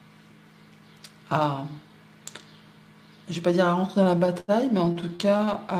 à, je ne vais pas dire à rentrer dans la bataille, mais en tout cas à